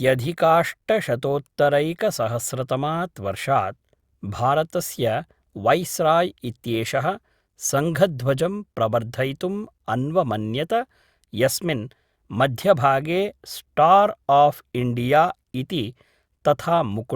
पञ्चाशीत्यधिकाष्टशतोत्तरैकसहस्रतमात् वर्षात्, भारतस्य वैस्राय् इत्येषः सङ्घध्वजं प्रवर्धयितुं अन्वमन्यत यस्मिन् मध्यभागे स्टार् आफ़् इण्डिया इति तथा मुकुटं